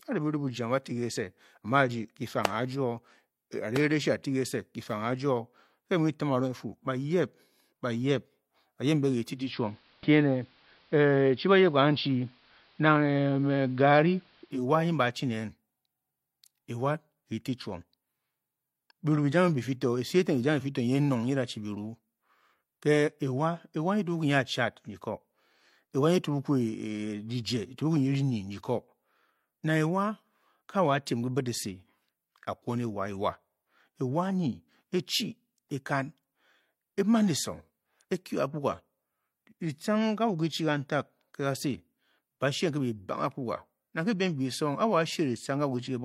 a-re biru bujam a-té esě a muu a-rdi kifangaa-juo ke bi muu bi tim arong bi fuu, bayep bayep, bayep mbe kè ti ti chuom nki ènè chi bayep kanchi, nang ngarri ewa nyi ba a chi nen. ewa ke ti chuom-Biru bi jange bi fi to, esi eten ejang efi to nyi enong nyi e-da chi biru kě ewa, ewa nyi etukakwu nyiaachad nyi ko, ewa. Nyi etukakwu dijie etukakwu nyirinyi nyi ko nang ewa ke wo atiem ki bid ese, a-kwon ewa ewa, awa anyi e-chi e-kan, e-maan esong e-kie akpuga. Ki tcang ga wu kichi kantig ké gà sè mbe ba-shii ke kembang akpuga, nang nke biem mbi bi song ge wo ashie ki tchang gawu gi chi ki